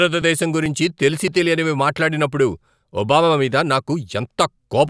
భారతదేశం గురించి తెలిసీ తెలియనివి మాట్లాడినప్పుడు ఒబామా మీద నాకు ఎంత